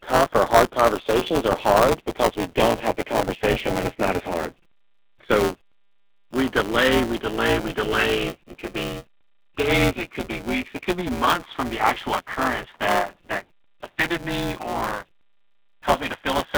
tough or hard conversations are hard because we don't have the conversation when it's not as hard. So we delay, we delay, we delay. It could be days, it could be weeks, it could be months from the actual occurrence that that offended me or caused me to feel a